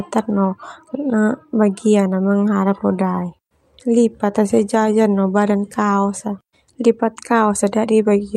datar no lipat kaos dadi bagian